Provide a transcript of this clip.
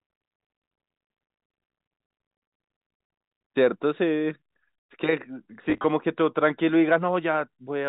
¿Cierto? Sí. Es que sí, como que todo tranquilo y digas, no, ya voy a